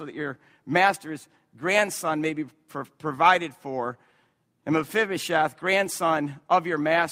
that your master's grandson may be pro- provided for. And Mephibosheth, grandson of your master,